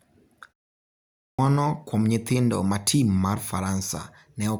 ng'uono kuom nyithindo ma tim mar Faransa ne